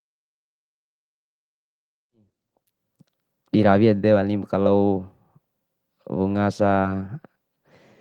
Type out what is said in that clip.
samampani dirawi ede walim kalo wunga sa